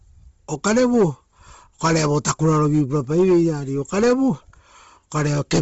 okarevu okarea vo takura-rovi purapaiveira, ari okarevu okarea